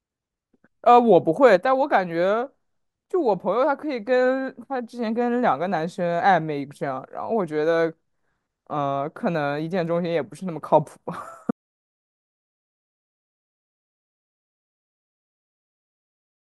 呃，我不会，但我感觉，就我朋友他可以跟他之前跟两个男生暧昧这样，然后我觉得，呃，可能一见钟情也不是那么靠谱。